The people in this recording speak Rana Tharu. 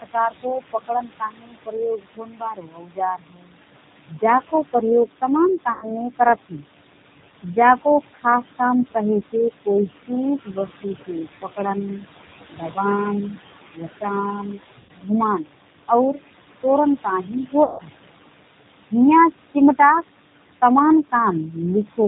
प्रकारको पकडन ताहिँ प्रयोग होनबारो औजार हए । जाको प्रयोग तमान काममे करत हएँ । जाको खास काम कहेसे कोइ चिझ वस्तुके पकडन, दबान, लचान, घुमान और तोरन ताहिँ होतहए । हिंया चिमटक तमान काम लिखो